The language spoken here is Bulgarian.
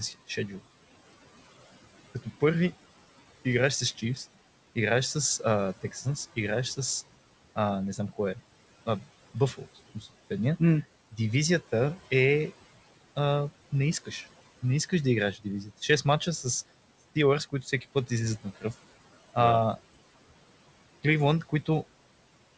шеджула. Като първи играеш с Chiefs, играеш с а, Texans, играеш с а, не знам кой е. А, Buffalo всъщност е последния. Mm. Дивизията е а, не искаш не искаш да играеш в дивизията. 6 мача с Steelers, които всеки път излизат на кръв. А, Кливланд, които